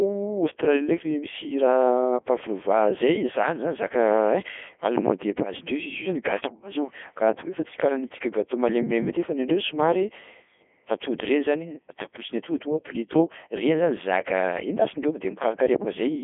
Aostralia draiky misy raha pavlova zay, zany zany zaka ein aliment de base ndreo zany izy io zany gâteau azonao? Gâteau io fa tsy karaha ny antsika gâteau tsika malemilemy aty fa ny andreo somary atody reny zany tapotsin'atody moa plutôt, reny zany zaka endasindreo dia mikarikarepoka zay